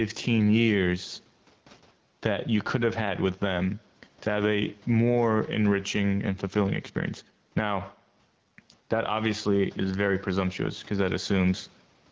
15 years that you could have had with them to have a more enriching and fulfilling experience. Now, that obviously is very presumptuous because that assumes